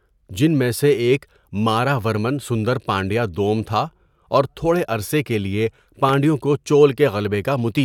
جن میں سے ایک ماراورمن سندر پانڈیا دوم تھا اور تھوڑے عرصے کے لیے پانڈیوں کو چول کے غلبے کا مطیع